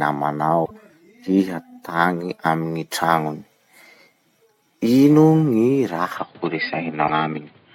namanao iha tagny amy gny tragnony. Ino gny raha ho resahinao gn'aminy?